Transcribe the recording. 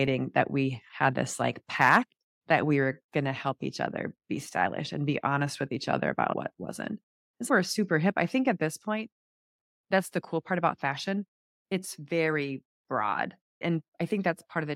dating, that we had this like pact that we were going to help each other be stylish and be honest with each other about what wasn't. Because we're super hip. I think at this point, that's the cool part about fashion. It's very broad. And I think that's part of the